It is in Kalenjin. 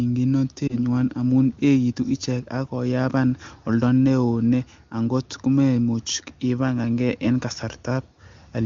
minginotenywan amu eegitu ichek ak konyapan oldo neoo ne angot komemuch ipangan gee en kasartab